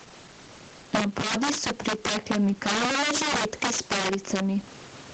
Na podij so pritekle mikavne mažoretke s palicami.